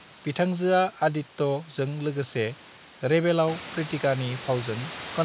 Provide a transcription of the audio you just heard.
बिथांजोआ आदित्य जों लोगोसे रेबेलाव प्रीतिकानि फावजों